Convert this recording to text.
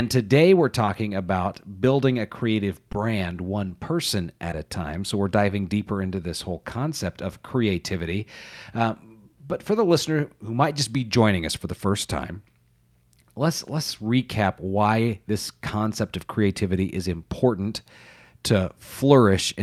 today we're talking about building a creative brand one person at a time. So we're diving deeper into this whole concept of creativity. Uh, but for the listener who might just be joining us for the first time, let's let's recap why this concept of creativity is important to flourish in